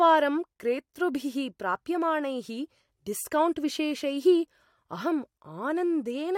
क्रेतृभिः प्राप्यमाणैः डिस्कौण्ट् विशेषैः अहम् आनन्देन